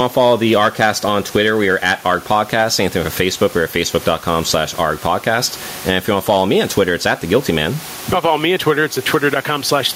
to follow the ArgCast on Twitter, we are at ARG Podcast. Same thing Facebook, we're at facebook.com slash ARG Podcast. And if you want to follow me on Twitter, it's at The Guilty Man. You follow me on Twitter. It's at twitter.com slash